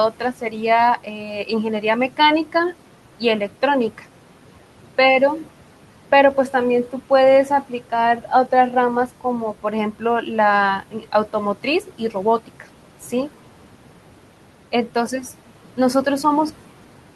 otra sería eh, ingeniería mecánica y electrónica. Pero, pero pues también tú puedes aplicar a otras ramas como por ejemplo la eh, automotriz y robótica, ¿sí? Entonces, nosotros somos,